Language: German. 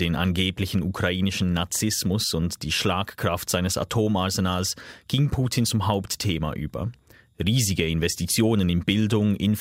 den angeblichen ukrainischen Nazismus und die Schlagkraft seines Atomarsenals ging Putin zum Hauptthema über. Riesige Investitionen in Bildung,